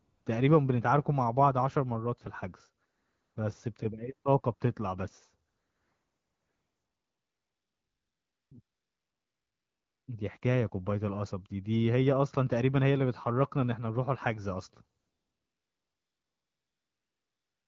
تقريبا بنتعاركوا مع بعض عشر مرات في الحجز بس بتبقى ايه الطاقة بتطلع بس دي حكاية كوباية القصب دي دي هي اصلا تقريبا هي اللي بتحركنا ان احنا نروحوا الحجز اصلا